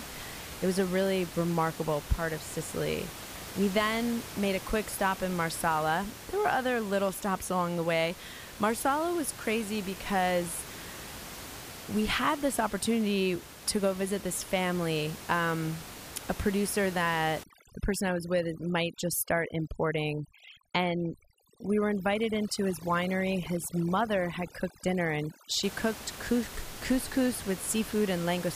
It was a really remarkable part of Sicily. We then made a quick stop in Marsala. There were other little stops along the way. Marsala was crazy because we had this opportunity to go visit this family. Um, a producer that the person I was with is, might just start importing, and we were invited into his winery. His mother had cooked dinner, and she cooked couscous with seafood and